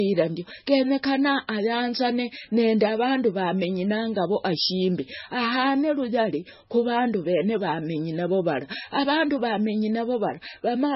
genyekana ayanzane, vandu vaamenyi nangavo hashimbi, ahane ruyari kuvandu vaamenyi navo vara, avandu vaamenyi navo vara vama